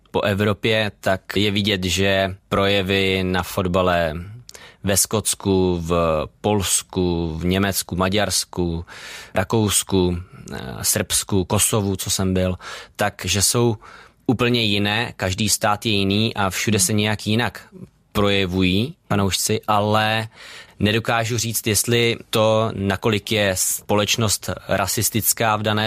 po Evropě, tak je vidět, že projevy na fotbale ve Skotsku, v Polsku, v Německu, Maďarsku, Rakousku, eh, Srbsku, Kosovu, co jsem byl, takže jsou úplně jiné, každý stát je jiný a všude se nějak jinak projevují fanoušci, ale nedokážu říct, jestli to, nakolik je společnost rasistická v dané